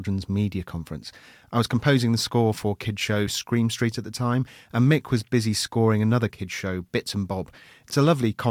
Children's Media Conference. I was composing the score for kid show Scream Street at the time, and Mick was busy scoring another kid show, Bits and Bob. It's a lovely